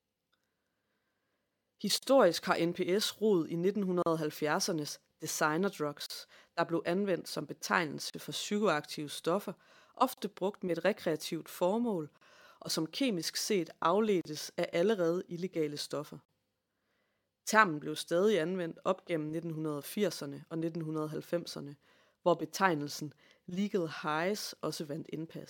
Historisk har NPS rod i 1970'ernes designer drugs, der blev anvendt som betegnelse for psykoaktive stoffer, ofte brugt med et rekreativt formål og som kemisk set afledtes af allerede illegale stoffer. Termen blev stadig anvendt op gennem 1980'erne og 1990'erne, hvor betegnelsen legal highs også vandt indpas.